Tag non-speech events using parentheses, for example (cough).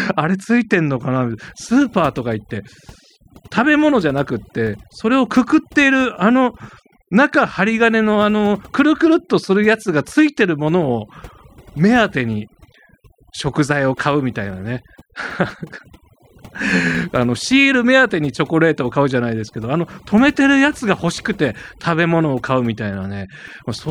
あれついてんのかなスーパーとか行って食べ物じゃなくってそれをくくっているあの中針金のあのくるくるっとするやつがついてるものを目当てに食材を買うみたいなね (laughs) あのシール目当てにチョコレートを買うじゃないですけどあの止めてるやつが欲しくて食べ物を買うみたいなねそ